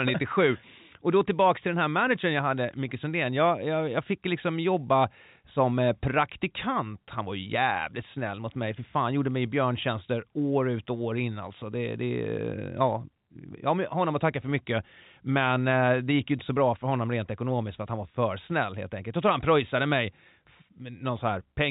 1997. Och då tillbaks till den här managern jag hade, Micke Sundén. Jag, jag, jag fick liksom jobba som eh, praktikant. Han var jävligt snäll mot mig. För fan, gjorde mig björntjänster år ut och år in alltså. Det, det, ja, ja, honom att tacka för mycket, men eh, det gick ju inte så bra för honom rent ekonomiskt för att han var för snäll helt enkelt. Jag tror han pröjsade mig någon så här pengar